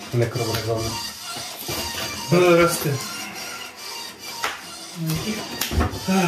Nekrodragony. No teraz ty.